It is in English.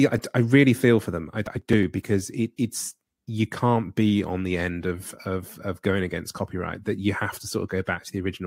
I, I really feel for them I, I do because it, it's you can't be on the end of, of of going against copyright that you have to sort of go back to the original